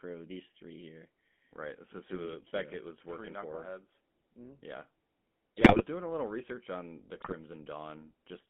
crew. These three here. Right. This is who Beckett was working three for. Mm-hmm. Yeah. Yeah, I was doing a little research on the Crimson Dawn just